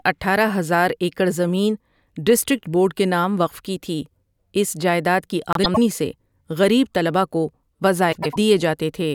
اٹھارہ ہزار ایکڑ زمین ڈسٹرکٹ بورڈ کے نام وقف کی تھی اس جائیداد کی آمدنی سے غریب طلباء کو وظائف دئیے جاتے تھے ۔